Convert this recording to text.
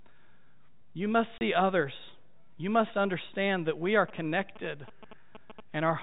You must see others you must understand that we are connected and our